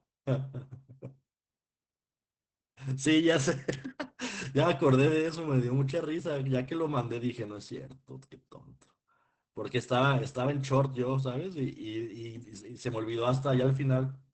Sí, ya sé. Ya me acordé de eso, me dio mucha risa. Ya que lo mandé, dije, no es cierto, qué tonto. porque estaba, estaba en short yo, ¿sabes? Y, y- y- y se me olvidó hasta ya al final,